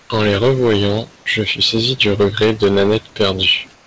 En les revoyant, je fus saisi du regret de Nanette perdue.